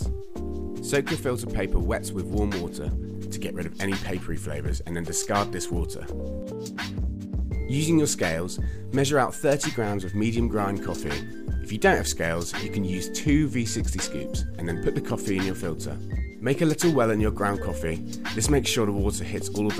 Soak your filter paper wet with warm water to get rid of any papery flavours and then discard this water. Using your scales, measure out 30 grams of medium grind coffee. If you don't have scales, you can use two V60 scoops and then put the coffee in your filter. Make a little well in your ground coffee. This makes sure the water hits all of the